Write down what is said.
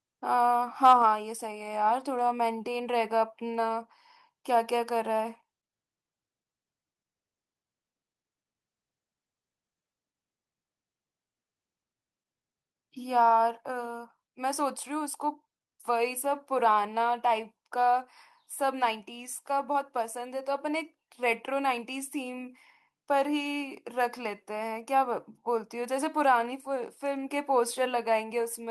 हाँ हाँ हाँ ये सही है यार थोड़ा मेंटेन रहेगा अपना क्या क्या कर रहा है यार अ, मैं सोच रही हूँ उसको वही सब पुराना टाइप का सब नाइन्टीज का बहुत पसंद है तो अपन एक रेट्रो नाइन्टीज थीम पर ही रख लेते हैं क्या ब- बोलती हो जैसे पुरानी फि- फिल्म के पोस्टर लगाएंगे उसमें